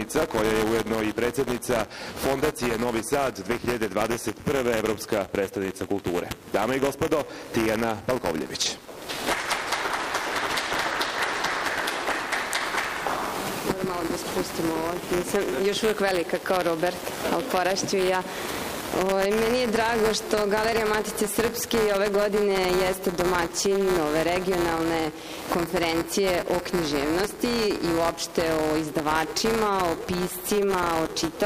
koja je ujedno i predsednica Fondacije Novi Sad 2021. Evropska predstavnica kulture. Dame i gospodo, Tijana Palkovljević. Moram malo da spustimo ovo. Nisam još uvek velika kao Robert, ali porašću i ja. Ovaj, meni je drago što Galerija Matice Srpske i ove godine jeste domaćin ove regionalne konferencije o književnosti i uopšte o izdavačima, o piscima, o